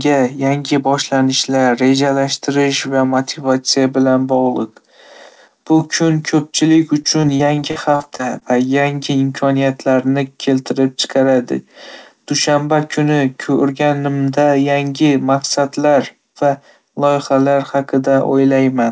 yangi boshlanishlar, rejalashtirish va motivatsiya bilan bog'liq. Bu kun ko'pchilik uchun yangi hafta va yangi imkoniyatlarni keltirib chiqaradi. Dushanba kunini ko'rganimda, yangi maqsadlar va loyihalar haqida o'ylayman.